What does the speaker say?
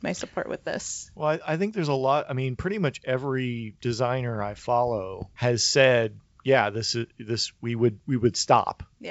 my support with this. Well, I, I think there's a lot. I mean, pretty much every designer I follow has said yeah, this is this we would we would stop. Yeah.